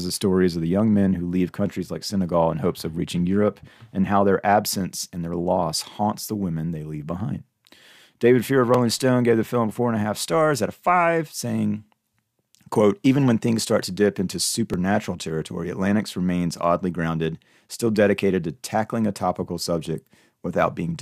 the stories of the young men who leave countries like Senegal in hopes of reaching Europe and how their absence and their loss haunts the women they leave behind. David Fear of Rolling Stone gave the film four and a half stars out of five, saying, quote, even when things start to dip into supernatural territory, Atlantics remains oddly grounded, still dedicated to tackling a topical subject without being